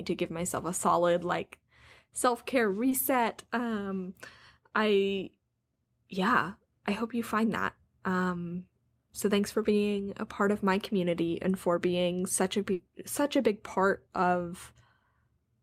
to give myself a solid, like, self care reset. Um, I, yeah, I hope you find that. Um, so thanks for being a part of my community and for being such a big, such a big part of,